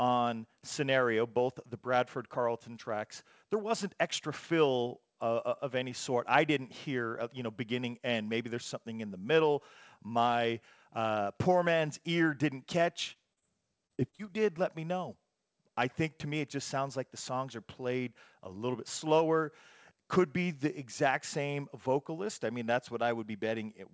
on Scenario, both the Bradford Carlton tracks, there wasn't extra fill uh, uh of any sort. I didn't hear, uh, you know, beginning end. Maybe there's something in the middle. My uh, poor man's ear didn't catch. If you did, let me know. I think to me, it just sounds like the songs are played a little bit slower. Could be the exact same vocalist. I mean, that's what I would be betting it